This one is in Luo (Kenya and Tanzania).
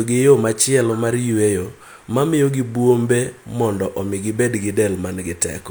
gi yo machielo mar yweyo mamiyogi bwombe mondo omi gibed gi del ma nigi teko.